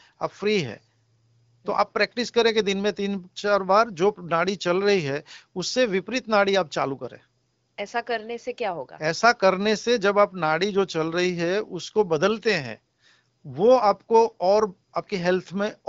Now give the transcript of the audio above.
आप फ्री है तो हम्म। आप प्रैक्टिस करें कि दिन में तीन चार बार जो नाड़ी चल रही है उससे विपरीत नाड़ी आप चालू करें ऐसा करने से क्या होगा ऐसा करने से जब आप नाड़ी जो चल रही है उसको बदलते हैं वो आपको और आपकी हेल्थ में